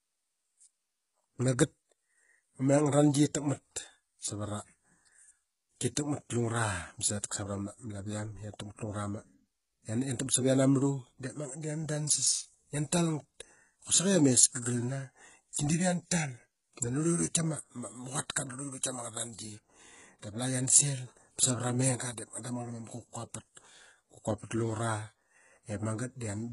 De magat ama ngarl nangi qi takmat savara hingra i ama setka savat ama laviam qiana takmat sap qiana marlu. Dep magat da qiana dansas. Viana talngat kausik ama eska de ka galna. Kati dep gian talba nani rluirlut tama quatka darluirlut tama ngairl nangi dap la qian sil ba savrama enga. Diip magat dama ngarl mamga qa quapat ba a quapat lungra ip magat d aqian